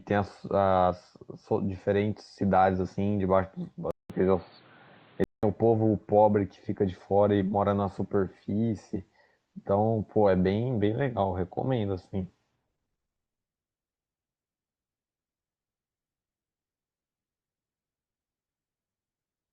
tem as, as so- diferentes cidades, assim, debaixo dos bunkers. as- e tem o povo pobre que fica de fora e mora na superfície. Então, pô, é bem, bem legal. Recomendo, assim.